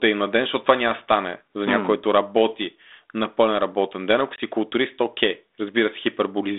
на ден, защото това няма стане за някой, който работи на пълен работен ден. Ако си културист, окей. Разбира се, хиперболизирам.